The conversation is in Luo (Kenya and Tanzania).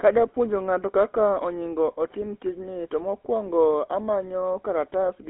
Kadapuonjo ng'ato kaka onyingo otim tijni to mokwongo amonyo kalatas